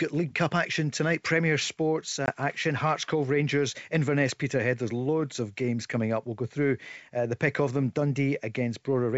got League Cup action tonight, Premier Sports uh, action, Hearts Cove Rangers, Inverness Peterhead. There's loads of games coming up. We'll go through uh, the pick of them Dundee against Brora